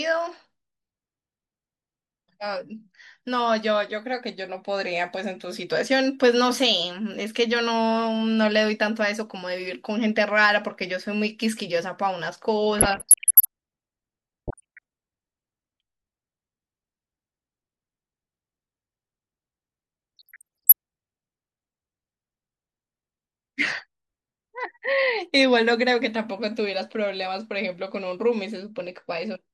Ah, No, yo, yo creo que yo no podría, pues en tu situación, pues no sé, es que yo no, no le doy tanto a eso como de vivir con gente rara, porque yo soy muy quisquillosa para unas cosas. Igual no creo que tampoco tuvieras problemas, por ejemplo, con un roomie, se supone que para eso,